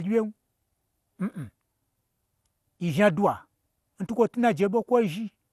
gyiwyen, mmm, yi zhna dwuwa, n twukwo twu n naje ɓo kwo n zhi,